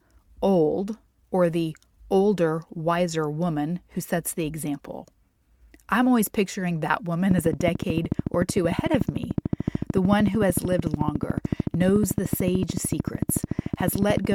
old or the older, wiser woman who sets the example. I'm always picturing that woman as a decade or two ahead of me, the one who has lived longer, knows the sage secrets, has let go